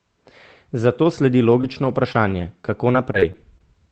Zato sledi logično vprašanje, kako naprej?